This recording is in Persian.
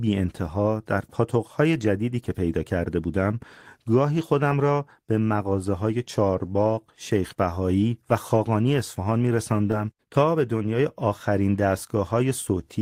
بی انتها در پاتوقهای جدیدی که پیدا کرده بودم گاهی خودم را به مغازه های چارباق، شیخ بهایی و خاقانی اصفهان می رسندم تا به دنیای آخرین دستگاه های صوتی